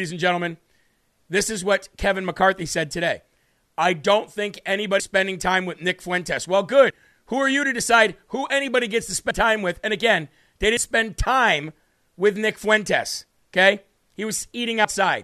and gentlemen, this is what Kevin McCarthy said today. I don't think anybody spending time with Nick Fuentes. Well, good. Who are you to decide who anybody gets to spend time with? And again, they didn't spend time with Nick Fuentes, okay? He was eating outside.